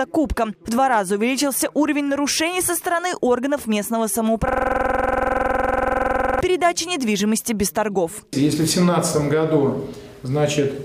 госзакупкам. В два раза увеличился уровень нарушений со стороны органов местного самоуправления. передача недвижимости без торгов. Если в 2017 году значит,